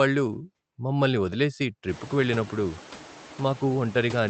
మమ్మల్ని వదిలేసి ట్రిప్కు వెళ్ళినప్పుడు మాకు ఒంటరిగా